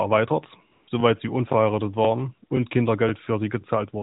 erweitert, soweit sie unverheiratet waren und Kindergeld für sie gezahlt